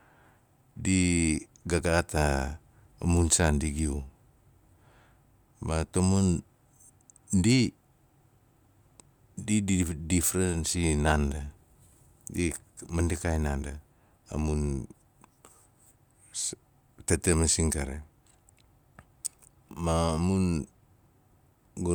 ka gaat aa mun saan di giu. Ma tamon ndi, ndi di tif ran sinaanda. Ndi- di manda kaai an naanda, a mun tete masing kare ma mun- gu